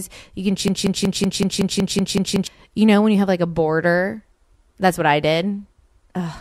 you can choose you know when you have like a border that's what i did oh